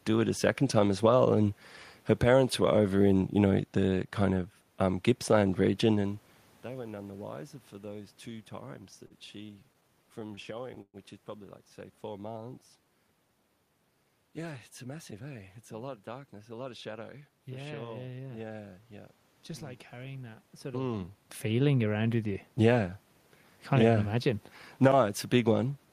do it a second time as well. And her parents were over in you know the kind of um, Gippsland region, and they were none the wiser for those two times that she from showing, which is probably like say four months, yeah, it's a massive, hey. It's a lot of darkness, a lot of shadow for yeah, sure. Yeah, yeah, yeah. yeah. Just mm. like carrying that sort of mm. feeling around with you. Yeah. Can't yeah. even imagine. No, it's a big one